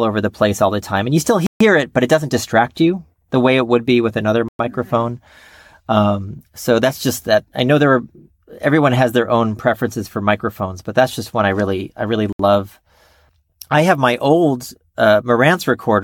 over the place all the time. And you still hear it, but it doesn't distract you the way it would be with another microphone. Um, so that's just that. I know there are, everyone has their own preferences for microphones, but that's just one I really, I really love. I have my old uh, Marantz recorder